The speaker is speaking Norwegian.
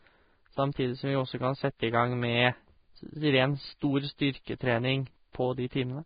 Samtidig som vi også kan sette i gang med s si ren stor styrketrening på de timene.